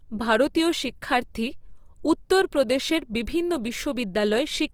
ভারতীয় শিক্ষার্থী উত্তর প্রদেশের বিভিন্ন বিশ্ববিদ্যালয়ে